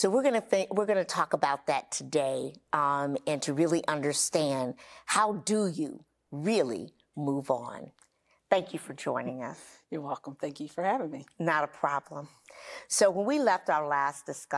So we're going to we're going to talk about that today, um, and to really understand how do you really move on. Thank you for joining us. You're welcome. Thank you for having me. Not a problem. So when we left our last